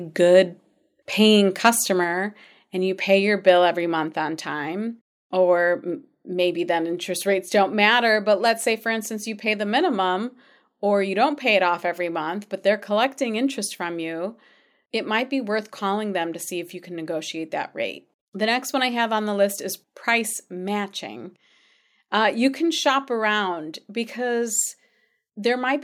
good paying customer and you pay your bill every month on time? Or maybe then interest rates don't matter, but let's say, for instance, you pay the minimum or you don't pay it off every month, but they're collecting interest from you. It might be worth calling them to see if you can negotiate that rate. The next one I have on the list is price matching uh, you can shop around because there might